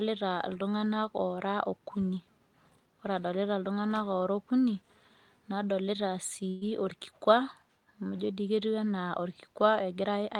kadolita iltung'anak oora okuni. Ore adolita iltung'anak oora okuni nadolita sii orkikwa amu ijo dii ketiu anaa orkikwa egirai